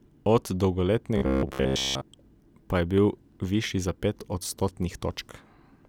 Od dolgoletnega povprečja pa je bil višji za pet odstotnih točk.